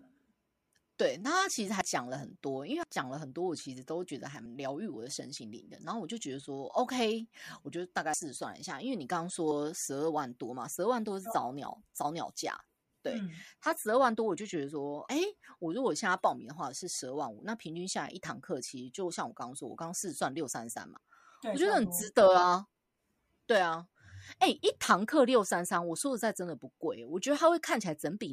对，那他其实还讲了很多，因为讲了很多，我其实都觉得还蛮疗愈我的身心灵的。然后我就觉得说，OK，我就大概试算一下，因为你刚刚说十二万多嘛，十二万多是早鸟早鸟价。对，他十二万多，我就觉得说，哎，我如果现在报名的话是十二万五，那平均下来一堂课，其实就像我刚刚说，我刚刚试算六三三嘛。我觉得很值得啊，对啊，哎，一堂课六三三，我说实在真的不贵。我觉得他会看起来整笔